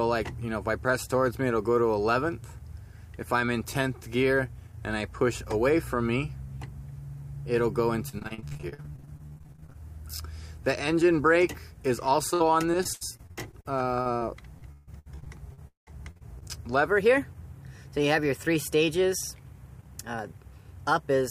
like, you know, if I press towards me, it'll go to 11th. If I'm in 10th gear and I push away from me, it'll go into 9th gear. The engine brake is also on this uh, lever here. So you have your three stages. Uh, up